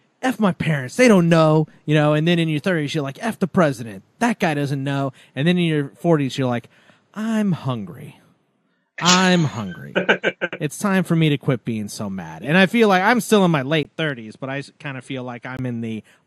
F my parents, they don't know, you know. And then in your 30s, you're like, F the president, that guy doesn't know. And then in your 40s, you're like, I'm hungry. I'm hungry. it's time for me to quit being so mad. And I feel like I'm still in my late 30s, but I kind of feel like I'm in the